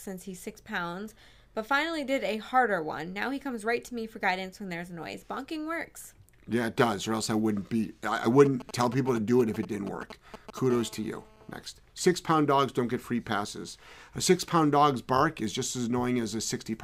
since he's six pounds, but finally did a harder one. Now he comes right to me for guidance when there's a noise. Bonking works. Yeah, it does, or else I wouldn't be I wouldn't tell people to do it if it didn't work. Kudos to you. Next. Six pound dogs don't get free passes. A six pound dog's bark is just as annoying as a 60